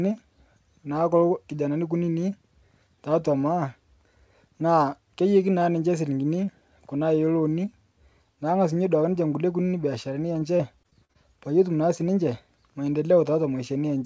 naa kulo kijanani kunini taatwa Maa naa keiyekini naa ninche silinkini kuna elooni naang'asunye duake ninche nkule kunini beasharani enche payie etum sii ninche mandeleo taatwa maishani enche.